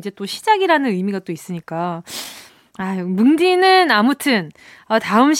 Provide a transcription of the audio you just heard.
이제 또 시작이라는 의미가 또 있으니까. 아유, 뭉디는 아무튼 어, 다음